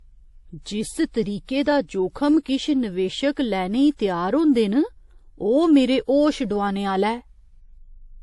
जिस तरीके दा जोखम किश निवेशक लैने ई त्यार होंदे न, ओह् मेरे होश डुआने आह्‌ला ऐ।